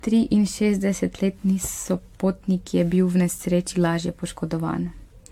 Triinšestdesetletni sopotnik je bil v nesreči lažje poškodovan.